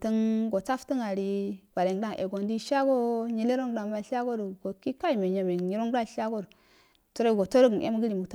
go saftan ali wa lengdan e gonadi ishaso nyile rongdanmal shago gokigi kou menyo menywondom shaso sarogotodo gan e mugdili muto